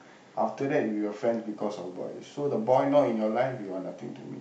after that we were friends because of boy so the boy not in our life you are nothing to me